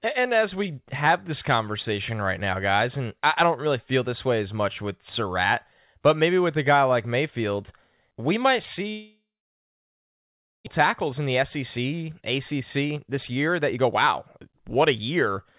And as we have this conversation right now, guys, and I don't really feel this way as much with Surratt, but maybe with a guy like Mayfield, we might see tackles in the SEC, ACC this year that you go, wow, what a year!